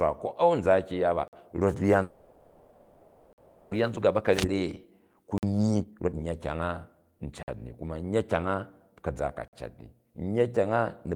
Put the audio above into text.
am n za kyang-ya ba rot rya rya nzuk a bakarere ku myyi, rot n yya kyang a n cat ni kuma a yya kyang a ka̱za ka cat ni, n yya kyang a ni